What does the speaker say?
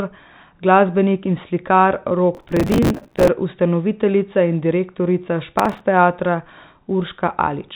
glasbenik in slikar Rok Predin ter ustanoviteljica in direktorica Špas teatra Urška Alič.